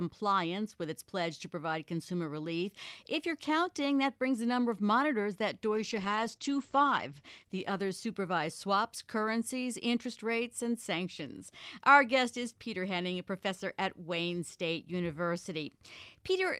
compliance with its pledge to provide consumer relief. If you're counting, that brings the number of monitors that Deutsche has to five. The others supervise swaps, currencies, interest rates, and sanctions. Our guest is Peter Henning, a professor at Wayne State University. Peter,